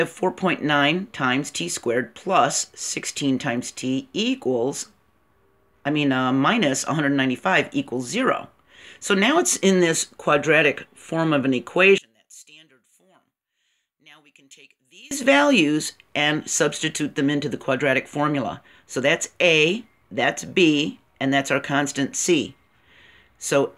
have 4.9 times t squared plus 16 times t equals, I mean, uh, minus 195 equals 0. So now it's in this quadratic form of an equation, that standard form. Now we can take these values and substitute them into the quadratic formula. So that's a, that's b, and that's our constant c. So